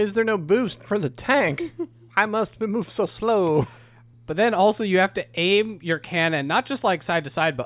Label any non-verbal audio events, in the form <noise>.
is there no boost for the tank? <laughs> I must move so slow. But then also you have to aim your cannon not just like side to side, but